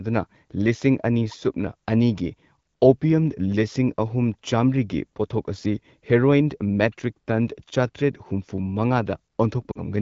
ꯂꯤꯁꯤꯡ ꯑꯅꯤ ꯁꯨꯞꯅ ꯑꯅꯤꯒꯤ ꯑꯣꯄꯤꯌꯝ ꯂꯤꯁꯤꯡ ꯑꯍꯨꯝ ꯆꯥꯝꯃ꯭ꯔꯤꯒꯤ ꯄꯣꯊꯣꯛ ꯑꯁꯤ ꯍꯦꯔꯣꯏꯟ ꯃꯦꯇ꯭ꯔꯤꯛꯇꯟ ꯆꯥꯇ꯭ꯔꯦꯠ ꯍꯨꯝꯐꯨ ꯃꯉꯥꯗ ꯑꯣꯟꯊꯣꯛꯄ ꯉꯝꯒꯅꯤ꯫